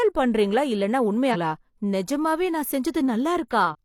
பண்றீங்களா இல்லைனா உண்மையாவே சொல்றீங்களா? நிஜமாவே நான் செஞ்சது நல்லா இருக்கா?